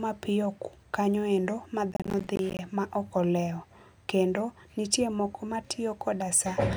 mapiyo kanyoendo ma dhano dhiye maok olewo kendo nitie moko matiyo koda saa